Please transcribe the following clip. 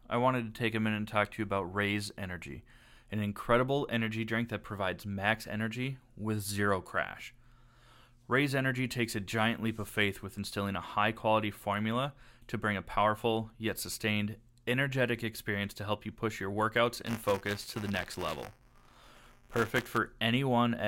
I wanted to take a minute and talk to you about Raze Energy, an incredible energy drink that provides max energy with zero crash. Raze Energy takes a giant leap of faith with instilling a high quality formula to bring a powerful, yet sustained, energetic experience to help you push your workouts and focus to the next level. Perfect for anyone at